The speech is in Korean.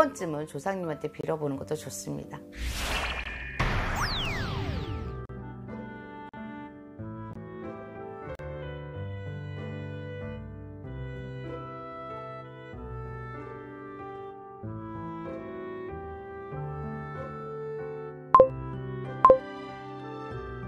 번쯤은 조상님한테 빌어보는 것도 좋습니다.